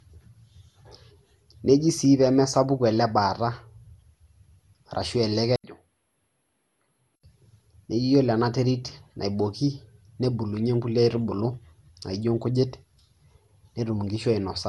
neji sii peyie mesapuku eele baata, arashu eele keju, iyiolo eena terit naiboiki nebulunyie inkulie aitubulu naijo inkujit netumoki inkishu ainosa.